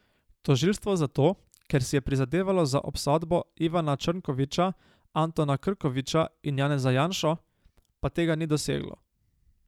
Tožilstvo zato, ker si je prizadevalo za obsodbo Ivana Črnkoviča, Antona Krkoviča in Janeza Janšo, pa tega ni doseglo.